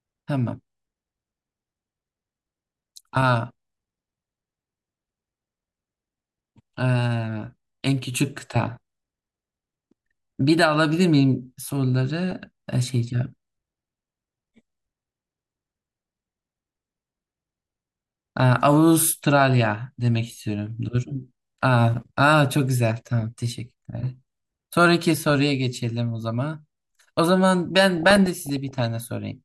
Tamam. Aa. Ee, en küçük kıta. Bir de alabilir miyim soruları? Ee, şey cevap. Aa, Avustralya demek istiyorum. Doğru mu? Aa, aa, çok güzel. Tamam, teşekkürler. Sonraki soruya geçelim o zaman. O zaman ben ben de size bir tane sorayım.